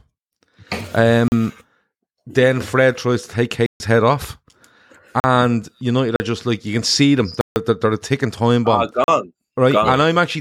Um, then Fred tries to take Keita's head off. And United are just like you can see them. They're they're, they're a ticking time bomb. Oh, gone. Right, gone. and I'm actually